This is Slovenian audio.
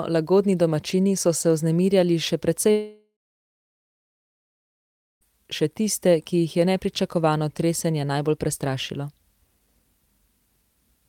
lagodni domačini so se vznemirjali še precej še tiste, ki jih je nepričakovano tresenje najbolj prestrašilo.